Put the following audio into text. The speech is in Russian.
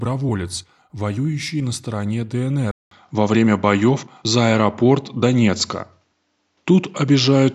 доброволец, воюющий на стороне ДНР – во время боев за аэропорт Донецка. «Тут обижают